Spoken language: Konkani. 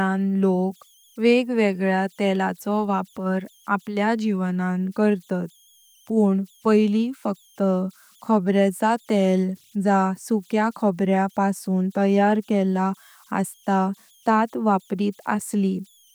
लोक वेग वेगळ्या तेळाचो वापार आपल्या जिवानं करतात पण पैली फक्त खोब्र्या चा तेळ जा सुक्या खोब्र्या पासून तयार केला अस्तत तात वापरित असली